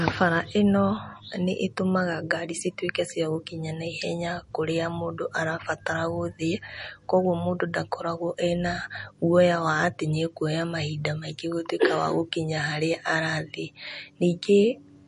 Barabara ĩno nĩ ĩtũmaga ngaari cituĩke cia gũkinya naihenya kũrĩa mũndũ arabatara gũthiĩ, koguo mũndũ ndakoragwo ena guoya wa atĩ nĩ akuoya mahinda maingĩ gũtuĩka wa gũkinya harĩa arathiĩ, ningĩ